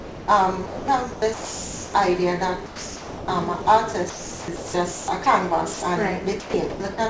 um, we have this idea that um, an artist is just a canvas and right. they paint. Look at